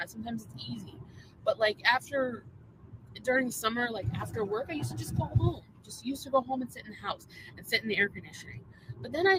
Sometimes it's easy. But like after during the summer, like after work, I used to just go home. Just used to go home and sit in the house and sit in the air conditioning. But then I